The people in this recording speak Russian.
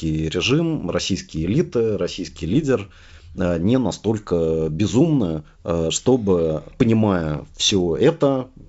режим, российские элиты, российский лидер – Э, не настолько безумно, э, чтобы, понимая все это,